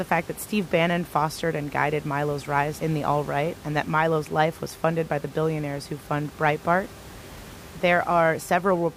the fact that Steve Bannon fostered and guided Milo's rise in the alt right, and that Milo's life was funded by the billionaires who fund Breitbart. There are several